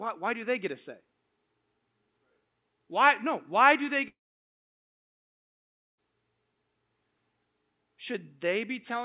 why, why do they get a say? Why? No, why do they Should they be telling